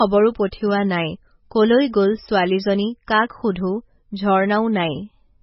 খবৰো পঠিওৱা নাই কলৈ গল ছোৱালীজনী কাক সোধোঁ ঝৰ্ণাও নাই